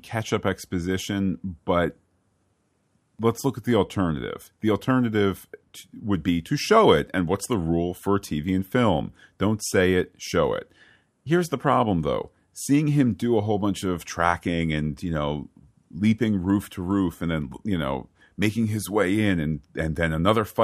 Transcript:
catch up exposition, but let's look at the alternative. The alternative t- would be to show it. And what's the rule for TV and film? Don't say it, show it. Here's the problem, though seeing him do a whole bunch of tracking and, you know, leaping roof to roof and then, you know, making his way in and and then another